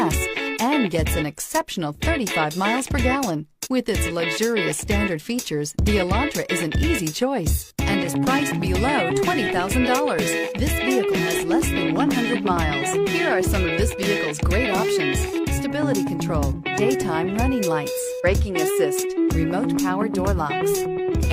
and gets an exceptional 35 miles per gallon. With its luxurious standard features, the Elantra is an easy choice and is priced below $20,000. This vehicle has less than 100 miles. Here are some of this vehicle's great options. Stability control, daytime running lights, braking assist, remote power door locks,